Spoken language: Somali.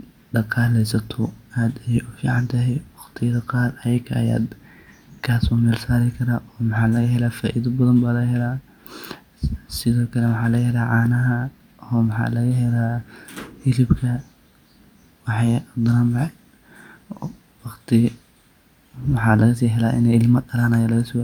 daqaleysatoh, ficantahay waqdiyatha Qaar ayaka kaso meer saari karah waxaladhay ila faitha bathan lagahelah sethokali waxa lagahelah canaha oo mxalagahelah helibka waxalasihelh Ina ilama dalan